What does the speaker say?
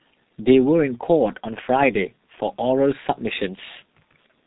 they were in court on Friday for oral submissions